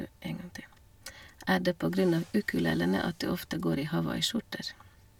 - Er det på grunn av ukulelene at du ofte går i hawaiiskjorter?